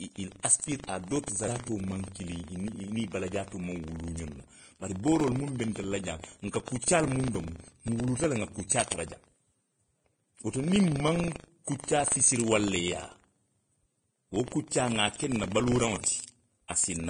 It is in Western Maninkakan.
i ili asipiiri a dooturu maŋ kiliŋ, i, i niŋ i balajaatoo maŋ wuluu ňoŋ na. Bari booroolu munnu be ntelu la jaŋ, nka kuccaalu munnu domo. nwuluuta le nŋa kuccaa tara jaŋ. Woto niŋ nmaŋ kuccaa fisiriwalleeyaa. wo kuccaa nŋa a ke nna baluuraŋo ti, a si